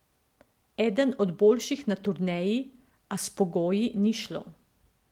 Eden od boljših na turneji, a s pogoji ni šlo.